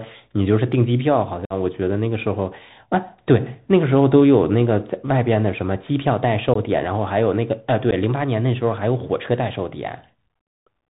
你就是订机票，好像我觉得那个时候，哎，对，那个时候都有那个在外边的什么机票代售点，然后还有那个，哎，对，零八年那时候还有火车代售点。